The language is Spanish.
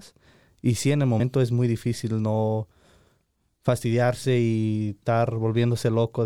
Y si en el momento es muy difícil no fastidiarse y estar volviéndose loco